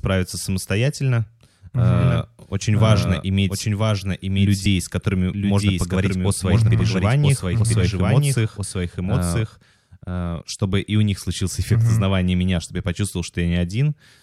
справиться самостоятельно. Угу. Очень важно иметь людей, с которыми можно поговорить о своих угу. переживаниях, о своих эмоциях, э, чтобы и у них случился эффект угу. узнавания меня, чтобы я почувствовал, что я не один,